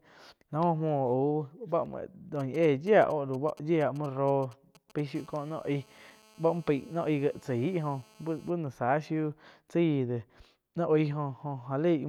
la óh muoh auh bá dóh ñi éh yiá oh lau báh yiáh müh róh paih shíuh kó noh aíg bá muo paih nóh aíh gíe tzáih jo bu-bu zah shiu chaí de no aih gó já leih